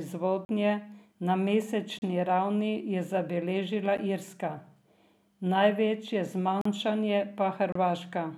proizvodnje na mesečni ravni je zabeležila Irska, največje zmanjšanje pa Hrvaška.